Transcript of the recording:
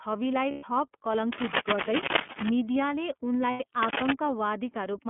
छविलाई थप कलङ्कित गर्दै, मिडियाले उनलाई आतङ्कवादीका रूपमा